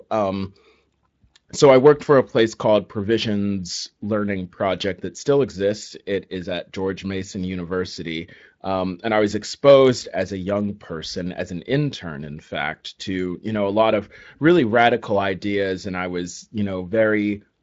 um, so I worked for a place called Provisions Learning Project that still exists. It is at George Mason University. Um, and I was exposed as a young person, as an intern, in fact, to, you know, a lot of really radical ideas. And I was, you know, very